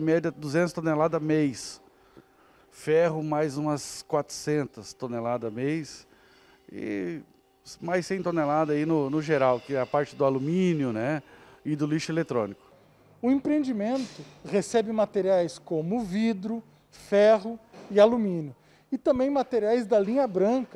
média, 200 toneladas mês. Ferro, mais umas 400 toneladas mês. E mais 100 toneladas aí no, no geral, que é a parte do alumínio né, e do lixo eletrônico. O empreendimento recebe materiais como vidro, ferro e alumínio, e também materiais da linha branca,